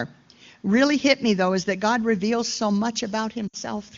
Really hit me, though, is that God reveals so much about himself through